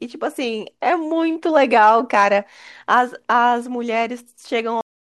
E tipo assim, é muito legal, cara. As, as mulheres chegam